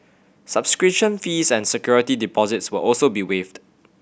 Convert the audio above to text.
subscription fees and security deposits will also be waived